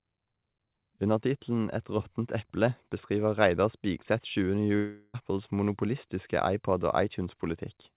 Under tittelen "Et råttent eple" beskriver Reidar Spigseth 7. Apples monopolistiske iPod- og iTunes-politikk.